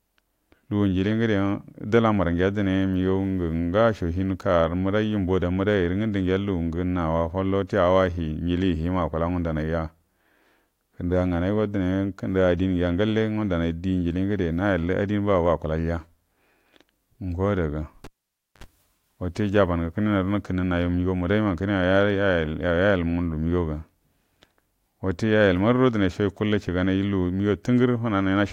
lagu njili ngudema dalamar ngiya dlue migan ngn nga sho hin kaguru wbdaiju mbodan mbudai ngudu nya lungu nawa follo gate awa himadine akula ngundanaija kunduga nganaima dine kuduga adin ngiya ngalle ngundanai di adinngude nayallu adin bago go akulya nge adaga wufe jaban nga kune naru nakunu nayu migau rabudai mangu kune yau gugel ugundah migan ga wute yayal marudo ndunaisho gukullu chige nai tungur fananai nasha